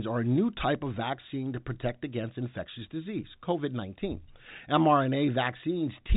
are a new type of vaccine to protect against infectious disease, COVID 19. mRNA vaccines